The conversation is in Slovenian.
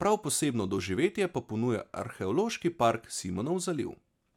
Prav posebno doživetje pa ponuja Arheološki park Simonov zaliv.